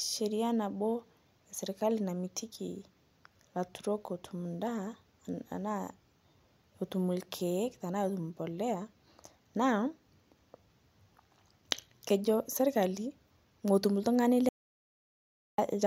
ensheria naboo namitikii laturok etum ndaa anaa etum lkeek anaa etum mpolea naa, kejo sirkalii motum ltung'ani